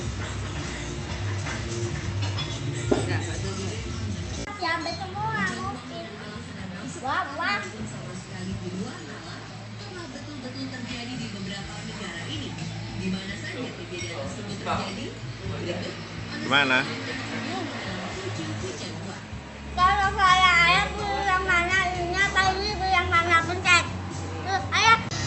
wah wah sama sekali di luar nalar telah betul-betul terjadi di beberapa negara ini di mana saja kejadian tersebut terjadi berikut mana? Kalau saya